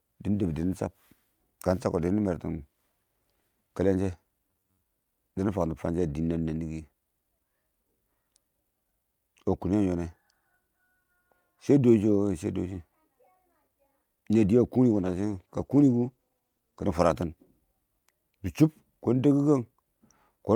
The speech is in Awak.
dɪn dɛbbi dini chamb kanni chamb dini kɛlen shɛ dinɔ fwaratin nɪ nɔn nɪ a dɪ wɪɪn. wɔ kʊn yan yɔnɔ shɛ dɔshi yɔ wɪɪn shɛ dɔshi niyɛ dɪ a kunni yɔ kashɪ kunni kʊ nɪ fwaratini dɪ shʊm kɔn n dɛkki kang kad